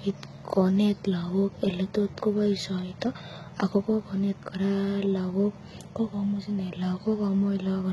konet lagok eletok koboisyoyto ako kokonet koraa be eng kasitab